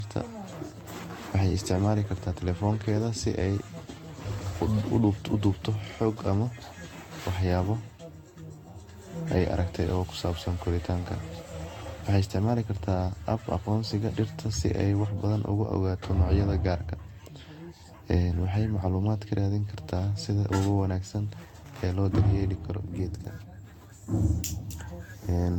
dirta waxee isticmali kartaa talefonkedha si ee udubto xog ama waxyabo ee aragte ee kusabsan koritanka waxee isticmali kartaa aqonsiga dirta si ee wax badan oga ogato ayada gar waxee maclumaad karadsan kartaa sitha ogu wanagsan ee lo daryeli karo geedka ee.